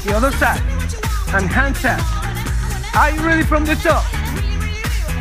The other side. And hands up. Are you ready from the top?